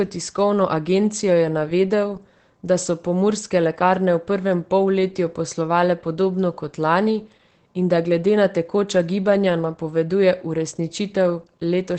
tiskovno agencijo je navedel, da so Pomurske lekarne v prvem polletju poslovale podobno kot lani in da glede na tekoča gibanja napoveduje uresničitev